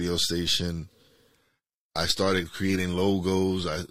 station. I started creating logos. I,